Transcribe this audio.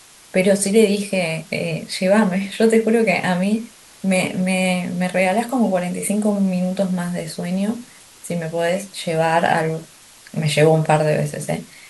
Pero sí le dije, eh, llévame, yo te juro que a mí me, me, me regalás como 45 minutos más de sueño, si me podés llevar algo, me llevo un par de veces, ¿eh?